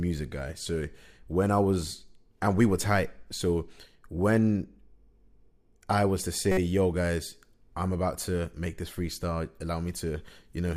music guy. So when I was, and we were tight. So when I was to say, yo, guys, I'm about to make this freestyle, allow me to, you know,